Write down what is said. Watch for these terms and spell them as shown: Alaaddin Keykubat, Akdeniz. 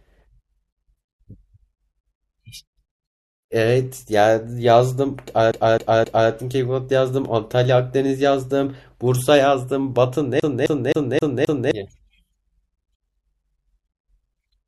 Evet ya yazdım. Alaaddin Keykubat yazdım. Antalya Akdeniz yazdım. Bursa yazdım. Batın hepsini